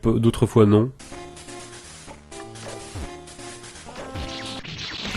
d'autres fois non